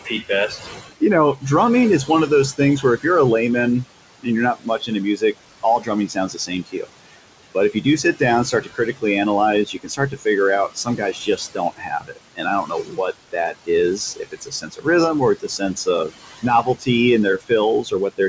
Pete Best. You know, drumming is one of those things where if you're a layman and you're not much into music, all drumming sounds the same to you. But if you do sit down, start to critically analyze, you can start to figure out some guys just don't have it. And I don't know what that is, if it's a sense of rhythm or it's a sense of novelty in their fills or what they're